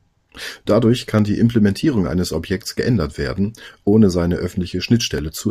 Dadurch kann die Implementierung eines Objekts geändert werden, ohne seine öffentliche Schnittstelle zu